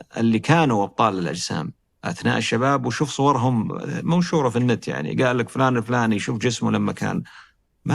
اللي كانوا ابطال الاجسام اثناء الشباب وشوف صورهم منشوره في النت يعني قال لك فلان الفلاني شوف جسمه لما كان